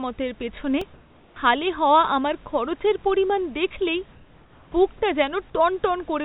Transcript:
মেরামতের পেছনে হালে হওয়া আমার খরচের পরিমাণ দেখলেই বুকটা যেন টনটন করে